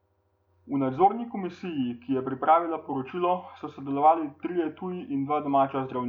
V nadzorni komisiji, ki je pripravila poročilo, so sodelovali trije tuji in dva domača